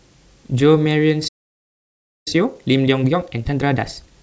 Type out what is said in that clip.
Jo Marion Seow Lim Leong Geok and Chandra Das